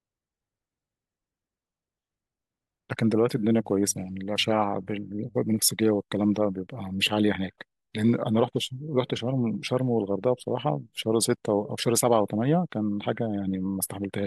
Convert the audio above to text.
لكن دلوقتي الدنيا كويسة يعني الأشعة بال- بالبنفسجية والكلام ده بيبقى مش عالية هناك لأن أنا رحت ش- رحت شرم شرم والغردقة بصراحة في شهر ستة أو أو في شهر سبعة وثمانية كان حاجة يعني ما استحملتهاش